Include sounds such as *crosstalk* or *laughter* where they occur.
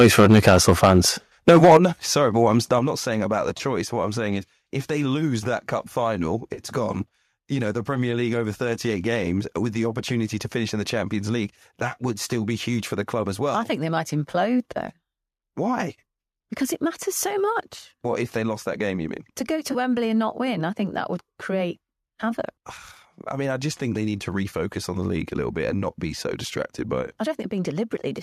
for Newcastle fans. No, well, sorry, but I'm, I'm not saying about the choice. What I'm saying is if they lose that cup final, it's gone. You know, the Premier League over 38 games with the opportunity to finish in the Champions League, that would still be huge for the club as well. I think they might implode though. Why? Because it matters so much. What if they lost that game, you mean? To go to Wembley and not win, I think that would create havoc. *sighs* *sighs* I mean, I just think they need to refocus on the league a little bit and not be so distracted by it. I don't think being deliberately